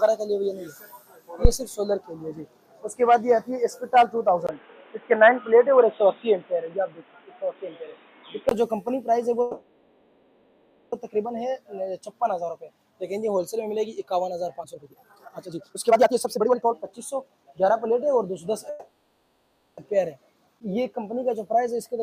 वगैरह के लिए भी नहीं ये सिर्फ सोलर के लिए जी उसके बाद ये आती है स्पिटाल टू थाउजेंड इसके नाइन प्लेट है और एक सौ अस्सी एम्पेयर है ये आप देखिए एक सौ अस्सी एम्पेयर है इसका जो कंपनी प्राइस है वो तकरीबन है छप्पन हज़ार रुपये लेकिन ये होलसेल में मिलेगी इक्यावन हज़ार पाँच सौ रुपये की अच्छा जी उसके बाद ये आती है सबसे बड़ी वाली टोल पच्चीस सौ ग्यारह प्लेट है और दो सौ दस एम्पेयर है ये कंपनी का जो प्राइस है इसके